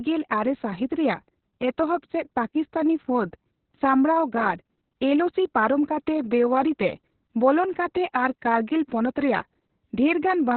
ᱟᱨᱮᱜᱮᱞ ᱟᱨᱮ ᱥᱟᱹᱦᱤᱛ ᱨᱮᱭᱟᱜ ᱮᱛᱚᱦᱚᱵ ᱥᱮᱪ ᱯᱟᱠᱤᱥᱛᱟᱱᱤ ᱯᱷᱟᱹᱫ ᱥᱟᱢᱲᱟᱣ ᱜᱟᱨ (ᱮᱞᱳᱥᱤ) ᱯᱟᱨᱚᱢ ᱠᱟᱛᱮ ᱵᱮᱟᱹᱨᱤ ᱛᱮ ᱵᱚᱞᱚᱱ ᱠᱟᱛᱮ ᱟᱨ ᱠᱟᱨᱜᱤᱞ ᱯᱚᱱᱚᱛ ᱨᱮᱭᱟᱜ ᱰᱷᱮᱨᱜᱟᱱ